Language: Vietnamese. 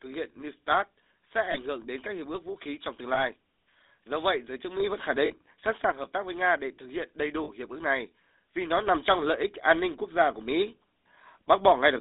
thực hiện New START sẽ ảnh hưởng đến các hiệp ước vũ khí trong tương lai. Do vậy, giới chức Mỹ vẫn khẳng định sẵn sàng hợp tác với Nga để thực hiện đầy đủ hiệp ước này vì nó nằm trong lợi ích an ninh quốc gia của Mỹ bác bỏ ngay lập